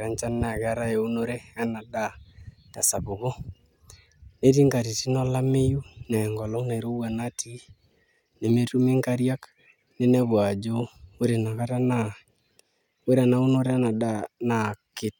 enchan naa keetai eunore ena daa tesapuko netii nkatitin olameyu naa enkolong' nairowua natii nemetumi nkariak ninepu ajo ore ina kata naa ore ena unore ena daa naa kiti.